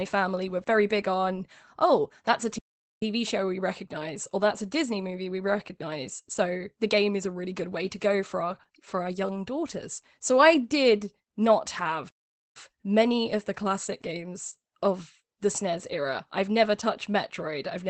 family were very big on, oh, that's a TV show we recognize, or that's a Disney movie we recognize. So the game is a really good way to go for our for our young daughters. So I did not have many of the classic games of the SNES era. I've never touched Metroid. I've